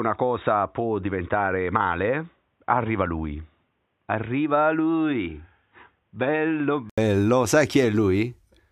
una cosa può diventare male, arriva lui. Arriva lui. Bello, bello. Sai chi è lui?